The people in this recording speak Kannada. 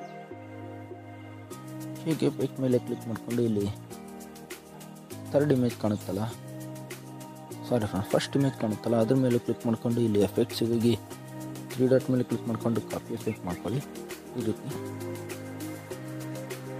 ಶೇಕ್ ಎಫೆಕ್ಟ್ ಮೇಲೆ ಕ್ಲಿಕ್ ಮಾಡಿಕೊಂಡು ಇಲ್ಲಿ ಥರ್ಡ್ ಇಮೇಜ್ ಕಾಣುತ್ತಲ್ಲ ಸಾರಿ ಫ್ರೆಂಡ್ ಫಸ್ಟ್ ಇಮೇಜ್ ಕಾಣುತ್ತಲ್ಲ ಅದ್ರ ಮೇಲೆ ಕ್ಲಿಕ್ ಮಾಡಿಕೊಂಡು ಇಲ್ಲಿ ಎಫೆಕ್ಟ್ಸ್ ಹೋಗಿ ತ್ರೀ ಡಾಟ್ ಮೇಲೆ ಕ್ಲಿಕ್ ಮಾಡಿಕೊಂಡು ಕಾಪಿ ಎಫೆಕ್ಟ್ ಮಾಡ್ಕೊಳ್ಳಿ ಈ ರೀತಿ